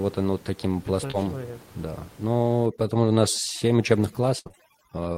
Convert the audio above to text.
вот оно таким пластом. Человек. Да. Но поэтому у нас 7 учебных классов э, в автошколе.